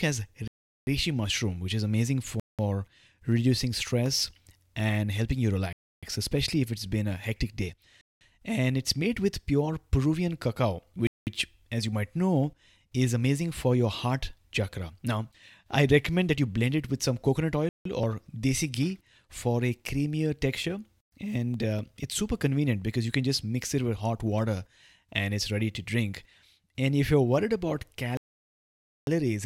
has reishi mushroom, which is amazing for reducing stress and helping you relax, especially if it's been a hectic day. And it's made with pure Peruvian cacao, which, as you might know, is amazing for your heart chakra. Now, I recommend that you blend it with some coconut oil or desi ghee for a creamier texture. And uh, it's super convenient because you can just mix it with hot water and it's ready to drink. And if you're worried about calories,